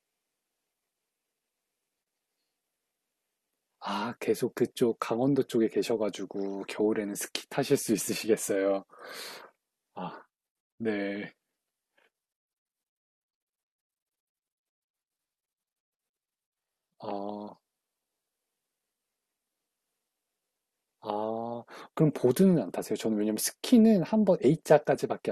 아, 계속 그쪽 강원도 쪽에 계셔가지고 겨울에는 스키 타실 수 있으시겠어요. 아, 네. 아, 아 그럼 보드는 안 타세요? 저는 왜냐면 스키는 한번 A자까지밖에